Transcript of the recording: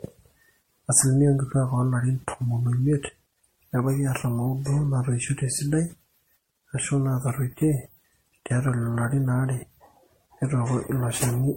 asilimia oonkituaak oolarin tomon oimiet nebaiki artam ooudo naatoishote esidai aashu naataruetie tiatwa lelo arin aare netooke ilo shani